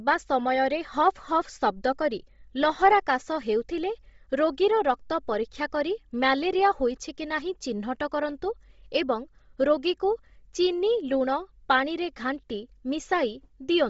ନେବା ସମୟରେ ହଫ୍‌ ହଫ୍‌ ଶବ୍ଦକରି ଲହରା କାଶ ହେଉଥିଲେ, ରୋଗୀର ରକ୍ତ ପରୀକ୍ଷା କରି ମ୍ୟାଲେରିଆ ହୋଇଛି କି ନାହିଁ ଚିହ୍ନଟ କରନ୍ତୁ ଏବଂ ରୋଗୀକୁ ଚିନି, ଲୁଣ ପାଣିରେ ଘାଣ୍ଟି ମିଶାଇ